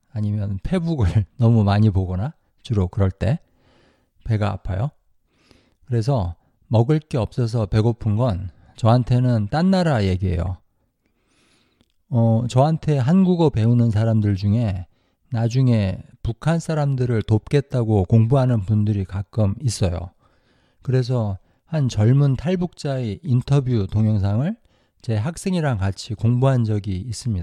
아니면 페북을 너무 많이 보거나 주로 그럴 때 배가 아파요. 그래서 먹을 게 없어서 배고픈 건 저한테는 딴 나라 얘기예요. 어, 저한테 한국어 배우는 사람들 중에 나중에 북한 사람들을 돕겠다고 공부하는 분들이 가끔 있어요. 그래서 한 젊은 탈북자의 인터뷰 동영상을 제 학생이랑 같이 공부한 적이 있습니다.